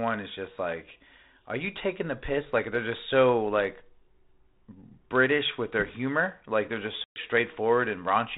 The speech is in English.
is just like, "Are you taking the piss?" Like they're just so like British with their humor. Like they're just straightforward and raunchy.